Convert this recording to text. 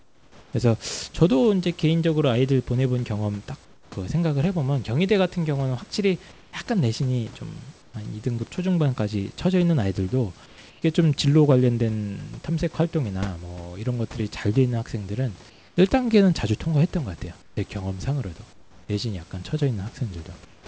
그래서 저도 이제 개인적으로 아이들 보내본 경험 딱그 생각을 해보면 경희대 같은 경우는 확실히 약간 내신이 좀한 2등급 초중반까지 쳐져 있는 아이들도 이게 좀 진로 관련된 탐색 활동이나 뭐 이런 것들이 잘 돼 있는 학생들은 1단계는 자주 통과했던 것 같아요. 제 경험상으로도. 대신 약간 처져 있는 학생들죠.